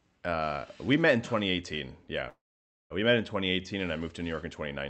Uh, we met in 2018. Yeah, we met in 2018, and I moved to New York in 2019.